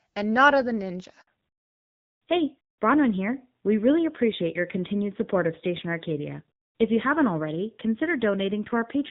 and Nada the Ninja. Hey, Bronwyn here. We really appreciate your continued support of Station Arcadia. If you haven't already, consider donating to our